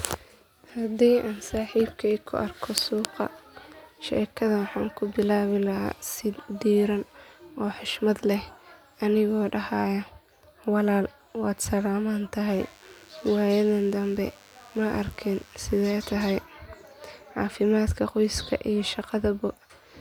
Haddii aan saaxiibkay ku arko suuqa sheekada waxaan ku bilaabi lahaa si diirran oo xushmad leh anigoo dhahaaya walaal waad salaaman tahay waayadan danbe ma arkin sidee tahay caafimaadku qoysku iyo shaqaduba.